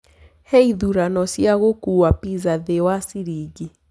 heĩthũrano cĩa gũkũwa pizza thĩĩ wa shillingi